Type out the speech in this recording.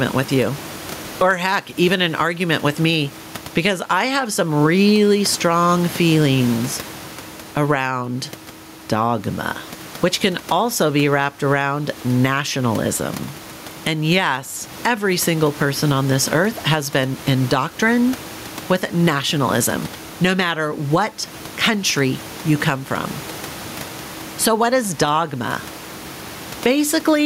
with you, or heck, even an argument with me, because I have some really strong feelings around dogma, which can also be wrapped around nationalism. And yes, every single person on this earth has been indoctrined with nationalism, no matter what country you come from. So, what is dogma? Basically,